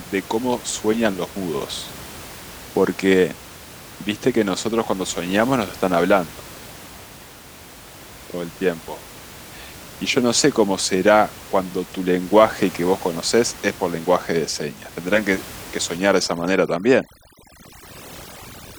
de cómo sueñan los mudos, porque viste que nosotros cuando soñamos nos están hablando todo el tiempo. Y yo no sé cómo será cuando tu lenguaje que vos conocés es por lenguaje de señas. Tendrán que, que soñar de esa manera también.